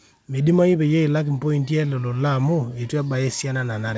meidimayu peyie ilakie pointi ele lola amu eitu ebaya esiana nanare